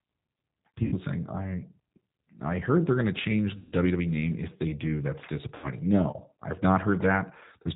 people saying I I heard they're going to change WWE name. If they do, that's disappointing. No, I've not heard that. There's